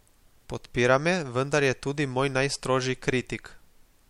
Podpira me, vendar je tudi moj najstrožji kritik.